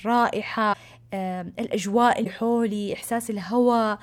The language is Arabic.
رائحة الأجواء اللي حولي إحساس الهواء